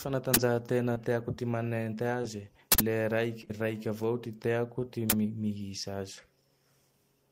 fanatanjan-tena teako ty manety aze. Le raik-raiky avao ty teako ty mi-mihisa azy